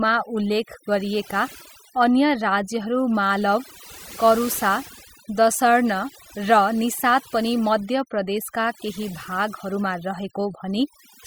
उल्लेख गरिएका अन्य राज्यहरू मालव, करुसा, दसर्न र निसाद पनि मध्य प्रदेशका केही भागहरूमा रहेको भनी